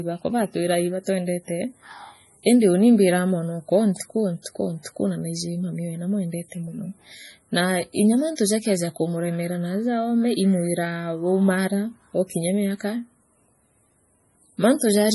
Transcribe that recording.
baakwa baatwira ibatwendete indi u unii iimbiraa mwanokwa on ntuku oo ntuku na naiji maiowe naamwendete naa inya mantu jakeeja kumuremera naaja oome imwiraa okinya miaka mantu